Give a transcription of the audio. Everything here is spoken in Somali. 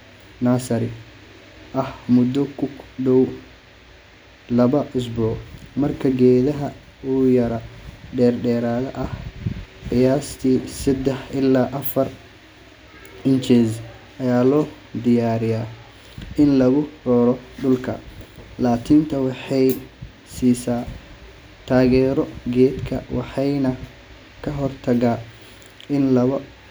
nursery ah muddo ku dhow laba isbuuc. Markii geedka uu gaaro dherer ah qiyaastii sedex ilaa afar inches, ayaa loo diyaariyaa in lagu raro dhulka. Laantintu waxay siisaa taageero geedka, waxayna ka hortagtaa in laamo